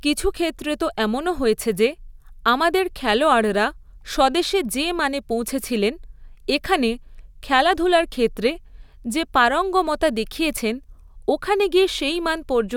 কিছু ক্ষেত্রে তো এমনও হয়েছে যে আমাদের খেলোয়াড়রা স্বদেশে যে মানে পৌঁছেছিলেন, এখানে খেলাধুলোর ক্ষেত্রে যে পারঙ্গমতা দেখিয়েছেন, ওখানে গিয়ে সেই মান